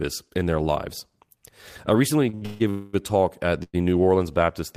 in their lives. I recently gave a talk at the New Orleans Baptist